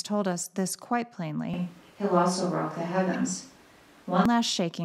told us this quite plainly he'll also rock the heavens. One last shaking